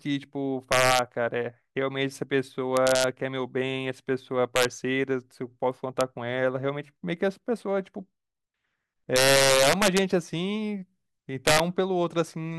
que, tipo, falar, "Ah, cara, é, realmente essa pessoa quer meu bem, essa pessoa é parceira, se eu posso contar com ela. Realmente, meio que essa pessoa, tipo, é, ama a gente assim e tá um pelo outro assim